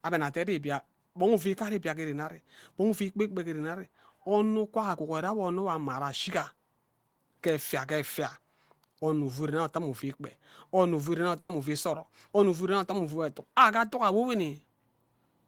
Abhe nna aded ibia man ufu ikad ivia ghe ren ari ammang ufu ikpe ikpe ghe inue ari onno wan agugore awo onno nwa amara ashigha ke efia ke efia onno ufu ren ayo uta amme ufu ikpe onno ufu ren ayo uta amme amme ufu isar orok onno ufu ren ayo utu awo ka atu awini